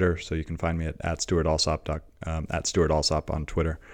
So you can find me at, at um, at StuartAlsop on Twitter.